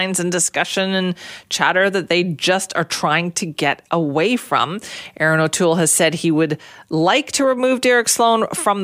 and discussion and chatter that they just are trying to get away from. Erin O'Toole has said he would like to remove Derek Sloan from